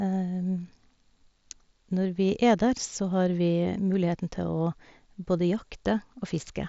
Når vi er der så har vi muligheten til å både jakte og fiske.